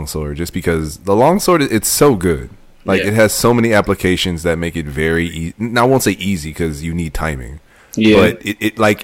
longsword just because the longsword it's so good. Like yeah. it has so many applications that make it very. I I won't say easy because you need timing, yeah. But it, it like